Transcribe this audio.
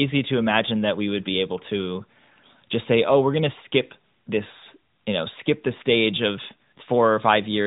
crazy to imagine that we would be able to just say, "Oh, we're going to skip this, you know, skip the stage of 4 or 5 years